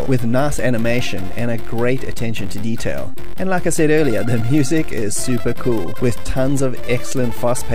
with nice animation and a great attention to detail. And like I said earlier, the music is super cool, with tons of excellent fast-paced